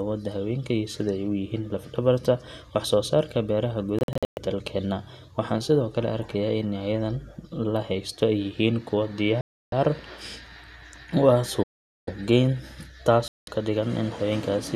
awoodda haweenka iyo sida ay u yihiin laf dhabarta wax soo saarka beeraha gudaha ee dalkeenna. Waxaan sidoo kale arkayaa in yaanyadan la haysto yihiin kuwo diyaar u ah suuq geynta taasoo ka dhigan in haweenkaasi